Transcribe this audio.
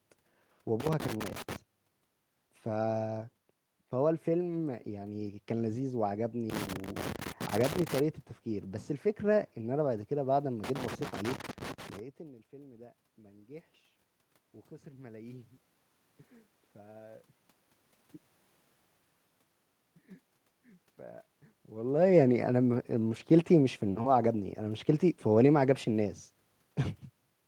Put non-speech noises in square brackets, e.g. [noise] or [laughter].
وأبوها كان مات ف فهو الفيلم يعني كان لذيذ وعجبني وعجبني طريقة التفكير بس الفكرة ان انا بعد كده بعد ما جيت بصيت عليه لقيت ان الفيلم ده ما نجحش وخسر ملايين [laughs] ف... ف والله يعني انا م... مشكلتي مش في ان هو عجبني انا مشكلتي فهو ليه ما عجبش الناس